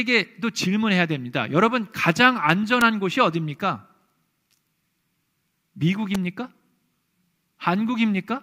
우리에게도 질문해야 됩니다. 여러분 가장 안전한 곳이 어디입니까? 미국입니까? 한국입니까?